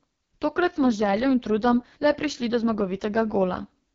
Tokrat smo z željo in trudom le prišli do zmagovitega gola.